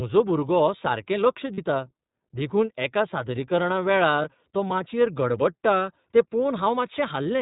म्हजो भुरगो सारकें लक्ष दिता, देखून एका सादरीकरणा वेळार तो माचयेर गडबडटा तें पळोवन हांव मातशें हाल्लें.